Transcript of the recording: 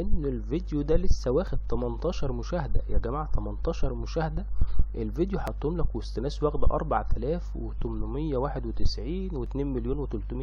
ان الفيديو ده لسه واخد 18 مشاهدة يا جماعة 18 مشاهدة الفيديو حطهم لك وسط ناس واخدة 4891 و2 مليون و300